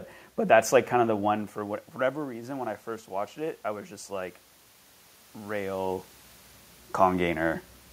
but that's like kind of the one for what, whatever reason when I first watched it, I was just like rail Kong gainer